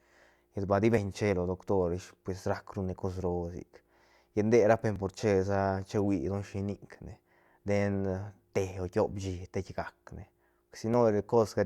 llet bal di beiñ che lo doctor ish pues rac rune cos roo sic llet nde rapbeñ por che sa chehui don shinic ne den te o tiop shi teigacne porque si no cosga